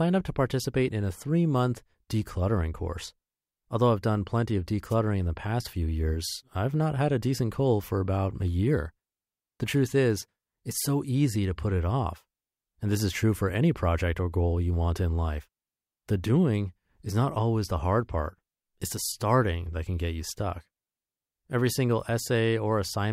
signed up to participate in a three month decluttering course. Although I've done plenty of decluttering in the past few years, I've not had a decent coal for about a year. The truth is, it's so easy to put it off. And this is true for any project or goal you want in life. The doing is not always the hard part, it's the starting that can get you stuck. Every single essay or assignment